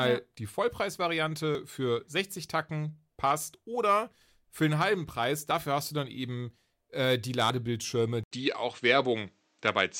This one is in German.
ja. die Vollpreisvariante für 60 Tacken, passt, oder für den halben Preis, dafür hast du dann eben äh, die Ladebildschirme, die auch Werbung dabei